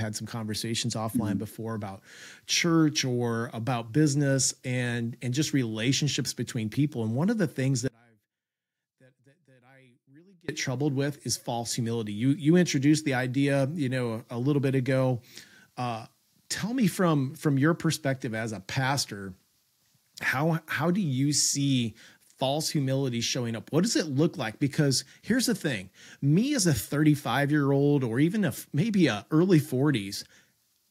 had some conversations offline mm-hmm. before about church or about business and and just relationships between people. And one of the things that I've that, that that I really get troubled with is false humility. You you introduced the idea, you know, a, a little bit ago. Uh, tell me from from your perspective as a pastor, how how do you see false humility showing up? What does it look like? Because here's the thing: me as a 35 year old, or even a maybe a early 40s,